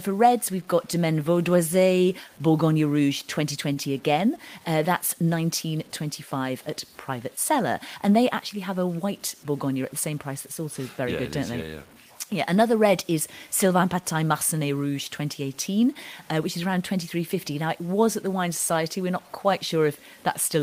for reds, we've got Domaine Vaudoisey Bourgogne Rouge 2020 again. Uh, that's 19.25 at Private Cellar. And they actually have a white Bourgogne at the same price that's also very yeah, good, don't is, they? Yeah, yeah, another red is Sylvain Pataille Marsannay Rouge 2018, uh, which is around 2350. Now, it was at the Wine Society. We're not quite sure if that's still